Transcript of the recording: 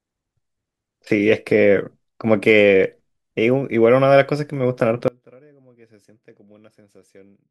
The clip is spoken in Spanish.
Sí, es que como que es un- igual una de las cosas que me gustan harto